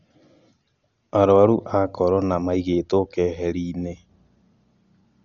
Arũaru aa korona maaigeitwo keheri-inĩ